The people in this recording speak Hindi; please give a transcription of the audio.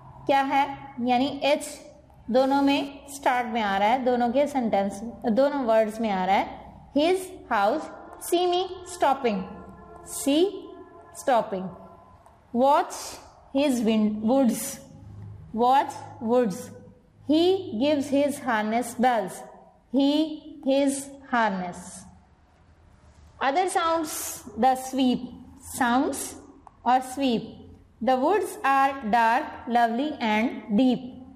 क्या है यानी एच दोनों में स्टार्ट में आ रहा है दोनों के सेंटेंस दोनों वर्ड्स में आ रहा है his house see me stopping see stopping watch his woods watch woods he gives his harness bells he his harness. Other sounds, the sweep sounds or sweep. The woods are dark, lovely and deep.